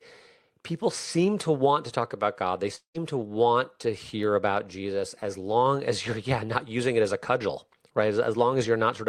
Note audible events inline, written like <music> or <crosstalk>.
people seem to want to talk about God. They seem to want to hear about Jesus as long as you're, <laughs> yeah, not using it as a cudgel, right? As, as long as you're not sort